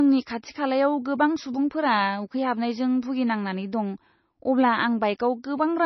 जोंनि खाथि खालायाव गोबां सुबुंफोरा उखैहाबनायजों भुगिनांनानै दं, अब्ला आं बाइकआव गोबां